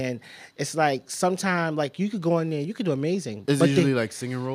then it's like sometimes like you could go in there, you could do amazing. Is it usually they, like singing